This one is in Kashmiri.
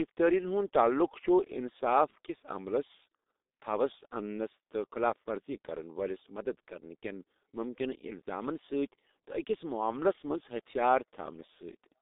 گِرِفتٲرِین ہُنٛد تعلُق چُھ اٛنصاف کٛس عملس تھو٘س اننہٕ تہٕ خلاف ورزی كرن وٲلِس مَدد کرنہٕ کیٚن مُمکِنہٕ اِلزامن سۭتۍ، تہٕ أکِس معاملس منٛز ہتھیار تھاونس سۭتۍ ۔